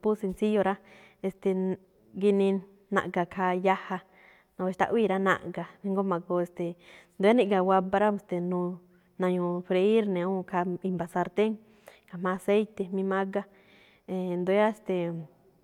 phú sencillo rá. E̱ste̱e̱ ginii naꞌga̱ khaa yaja, nawaxtaꞌwíi rá, naꞌga, jngó ma̱goo, e̱ste̱e̱, ndóo yáá niꞌga̱ waba rá, e̱ste̱e̱ nu̱-na̱ñu̱u̱ freíír ne̱ awúun khaa i̱mba̱ sartén jma̱á aceite jmí mágá. ndóo yáá, ste̱e̱,